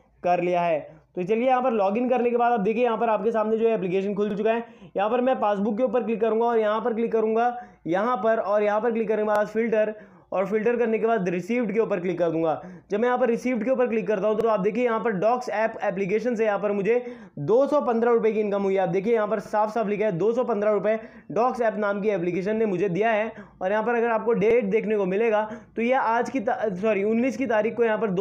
कर लिया है तो चलिए यहाँ पर लॉगिन करने के बाद आप देखिए यहाँ पर आपके सामने जो है एप्लीकेशन खुल चुका है यहाँ पर मैं पासबुक के ऊपर क्लिक करूँगा और यहाँ पर क्लिक करूँगा यहाँ पर और यहाँ पर क्लिक करने के बाद फिल्टर और फिल्टर करने के बाद रिसीव्ड के ऊपर क्लिक कर दूंगा जब मैं यहाँ पर रिसीव्ड के ऊपर क्लिक करता हूँ तो आप देखिए यहाँ पर डॉक्स ऐप एप्लीकेशन से यहाँ पर मुझे दो सौ की इनकम हुई आप देखिए यहाँ पर साफ साफ लिखा है दो सौ डॉक्स ऐप नाम की एप्लीकेशन ने मुझे दिया है और यहाँ पर अगर आपको डेट देखने को मिलेगा तो यह आज की सॉरी उन्नीस की तारीख को यहाँ पर